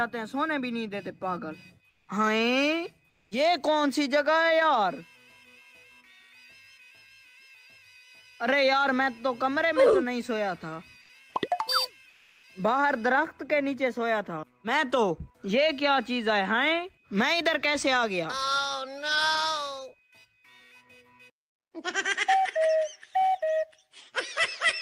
जाते हैं सोने भी नहीं देते पागल हाँ ये कौन सी जगह है यार अरे यार मैं तो कमरे में तो नहीं सोया था बाहर दरख्त के नीचे सोया था मैं तो ये क्या चीज है, हाय मैं इधर कैसे आ गया oh, no.